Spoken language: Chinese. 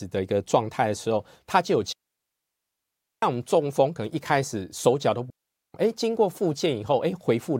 的一个状态的时候，它就有机像我们中风，可能一开始手脚都不哎，经过复健以后，哎，恢复